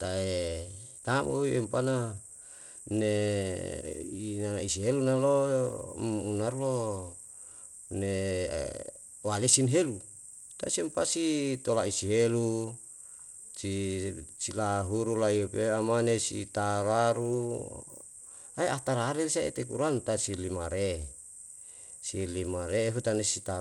ta'e tam o yompana ne nanaisi helu na lo um umnaruo ne walesin helu, ta sem pasi tola isi helu, si lahuru laiyopeya mane si tararu, ae ahtarare se'ete kuranta se limare. Si limare hutanesi tarae